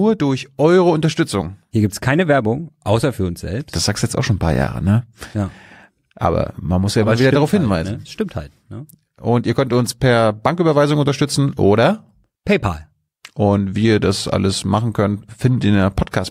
durch eure Unterstützung. Hier gibt es keine Werbung, außer für uns selbst. Das sagst du jetzt auch schon ein paar Jahre, ne? Ja. Aber man muss ja Aber mal wieder darauf halt, hinweisen. Halt, ne? Stimmt halt. Ne? Und ihr könnt uns per Banküberweisung unterstützen oder PayPal. Und wie ihr das alles machen könnt, findet ihr in der